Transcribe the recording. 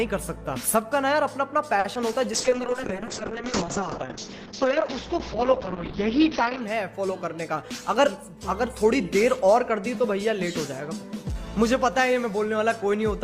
कर सकता सबका ना यार अपना अपना पैशन होता है जिसके अंदर उन्हें मेहनत करने में मजा आता है तो यार उसको फॉलो करो यही टाइम है फॉलो करने का अगर अगर थोड़ी देर और कर दी तो भैया लेट हो जाएगा मुझे पता है ये मैं बोलने वाला कोई नहीं होता